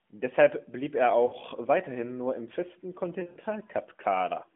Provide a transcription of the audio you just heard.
Deshalb blieb er auch weiterhin nur im festen Continental-Cup-Kader.